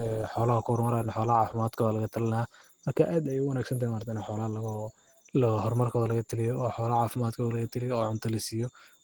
xoolaha ku horumaraan, caafimaadkooda laga taliyo. Waa wanaagsan tahay in xoolaha horumarkooda laga taliyo oo cunto la siiyo,